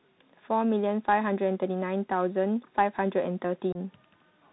four million five hundred and thirty nine thousand five hundred and thirteen